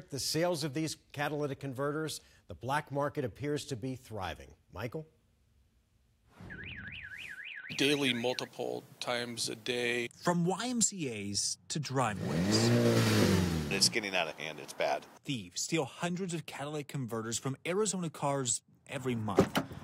the sales of these catalytic converters, the black market appears to be thriving. Michael? daily, multiple times a day. From YMCAs to driveways. It's getting out of hand. It's bad. Thieves steal hundreds of catalytic converters from Arizona cars every month.